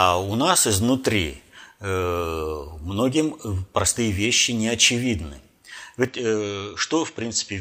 у нас изнутри э, многим э, простые вещи не очевидны. Ведь что, в принципе,